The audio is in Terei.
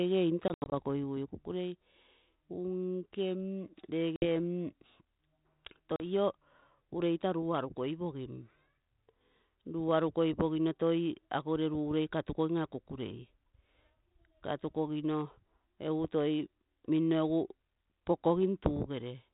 legee into an apakogigui, kukulei unke regere mm toi oo ureita taa arukoi pogim. Luu arukoipogino akogere luu katukogim akoo kukulei. Katukogino egu toi mino egu tugee